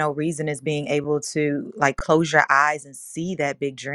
no reason is being able to like close your eyes and see that big dream